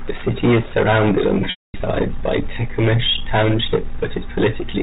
The city is surrounded on three sides by Tecumseh Township, but is politically